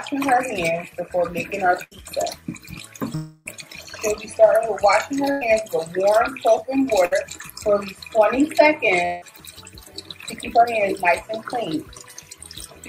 her hands before making our pizza. Start with washing her hands with warm soap and water for at least 20 seconds to keep her hands nice and clean.